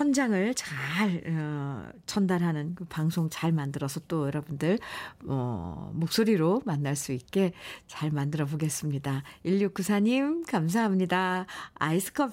현장을 잘 어, 전달하는 그 방송 잘 만들어서 또 여러분들 어, 목소리로 만날 수 있게 잘 만들어 보겠습니다. 1694님 감사합니다. 아이스